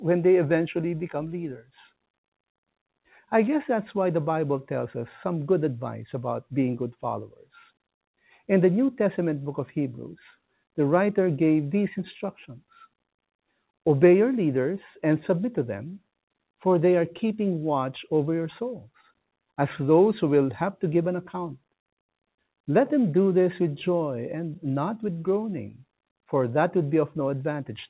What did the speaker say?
when they eventually become leaders. I guess that's why the Bible tells us some good advice about being good followers. In the New Testament book of Hebrews, the writer gave these instructions Obey your leaders and submit to them, for they are keeping watch over your souls, as those who will have to give an account. Let them do this with joy and not with groaning, for that would be of no advantage